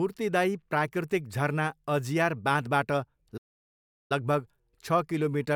स्फूर्तिदायी प्राकृतिक झर्ना अजियार बाँधबाट लगभग छ किलोमिटर